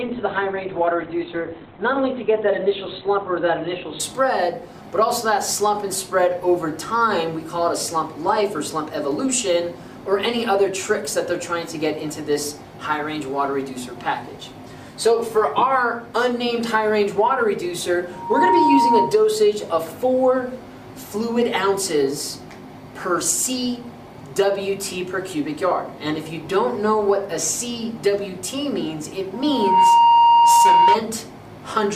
into the high-range water reducer, not only to get that initial slump or that initial spread, but also that slump and spread over time, we call it a slump life or slump evolution or any other tricks that they're trying to get into this high range water reducer package. So for our unnamed high range water reducer, we're going to be using a dosage of four fluid ounces per CWT per cubic yard. And if you don't know what a CWT means, it means cement